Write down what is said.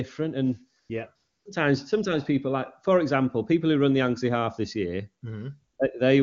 different. And yeah, sometimes sometimes people like, for example, people who run the Anglesey half this year. Mm-hmm they